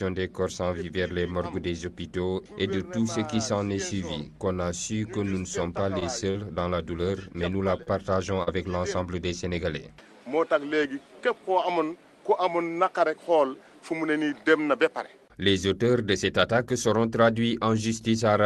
des corps sans vie vers les morgues des hôpitaux et de tout ce qui s'en est suivi, qu'on a su que nous ne sommes pas les seuls dans la douleur, mais nous la partageons avec l'ensemble des Sénégalais. Les auteurs de cette attaque seront traduits en justice a